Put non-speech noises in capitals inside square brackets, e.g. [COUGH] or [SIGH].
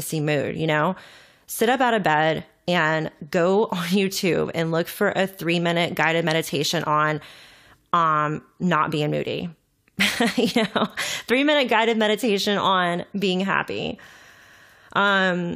pissy mood, you know? sit up out of bed and go [LAUGHS] on YouTube and look for a three minute guided meditation on um, not being moody. [LAUGHS] you know, three minute guided meditation on being happy. Um,